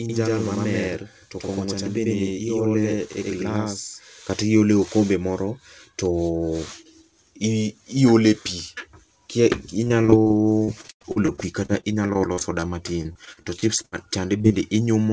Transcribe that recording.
in jalno mamer to kong'o chande bende iolo e gilas kata iole e okombe moro to iole pi inyalo olo pi kata inyalo olo soda matin to chips chande be inyumo